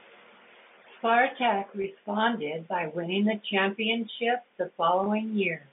Spartak responded by winning the championship the following year.